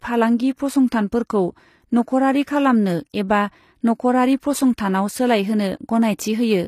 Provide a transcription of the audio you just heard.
फालांगि फसंथानफोरखौ नखरारि खालामनो एबा नखरारि फसंथानाव सोलायहोनो गनायथि होयो।